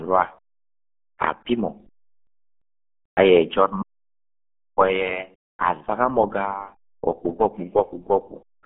anura api mọ ayẹ ejọd mann evọi yẹ azaga mọ ga ọkpu, gọkpu, gọkpu, gọkpu